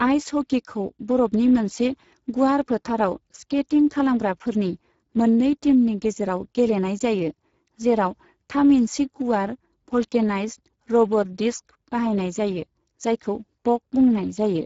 Ice हकीखौ बरफनि मोनसे गुवार फोथाराव स्केटिं खालामग्राफोरनि मोननै टीमनि गेजेराव गेलेनाय जायो, जेराव थाम इन्सि गुवार भल्केनाइज्ड रबर डिस्क बाहायनाय जायो जायखौ पक बुंनाय जायो।